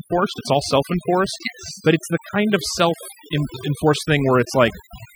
enforced it's all self-enforced yes. but it's the kind of self-enforced thing where it's like